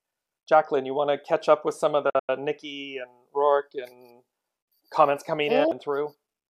Jacqueline, you want to catch up with some of the Nikki and Rourke and comments coming in and through?